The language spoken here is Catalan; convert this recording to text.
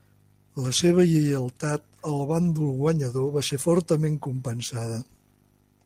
La seva lleialtat al bàndol guanyador va ser fortament compensada.